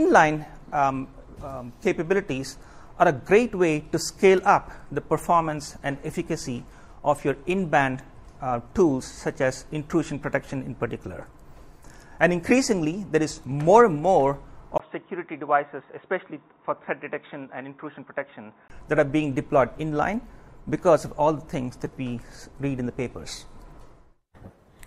inline um, um, capabilities are a great way to scale up the performance and efficacy of your in-band uh, tools such as intrusion protection in particular. And increasingly, there is more and more of security devices, especially for threat detection and intrusion protection, that are being deployed inline because of all the things that we read in the papers.